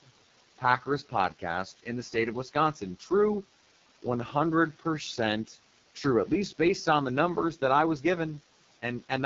Packers podcast in the state of Wisconsin. True, 100% true, at least based on the numbers that I was given. And and